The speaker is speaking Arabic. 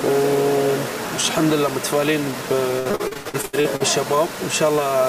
والحمد لله متفائلين بالفريق بالشباب وان شاء الله